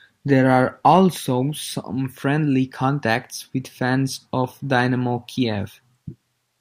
There are also some friendly contacts with fans of Dynamo Kiev.